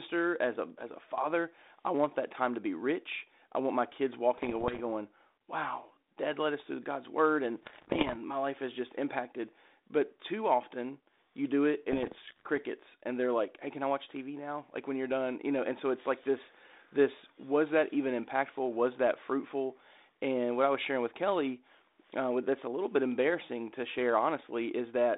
minister, as a as a father, I want that time to be rich. I want my kids walking away going, "Wow, Dad led us through God's Word, and man, my life has just impacted." But too often, you do it and it's crickets, and they're like, "Hey, can I watch TV now?" Like when you're done, you know. And so it's like this this was that even impactful was that fruitful and what i was sharing with kelly uh, that's a little bit embarrassing to share, honestly, is that